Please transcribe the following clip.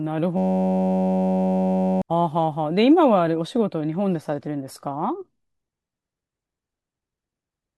なるほあはははで、今はあれ、お仕事を日本でされてるんですか